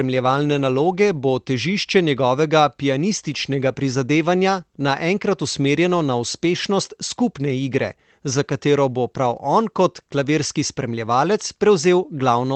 spremljevalne naloge bo težišče njegovega pianističnega prizadevanja naenkrat usmerjeno na uspešnost skupne igre, za katero bo prav on kot klavirski spremljevalec prevzel glavno